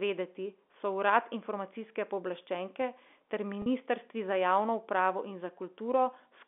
vedeti so urad informacijske pooblaščenke ter ministrstvi za javno upravo in za kulturo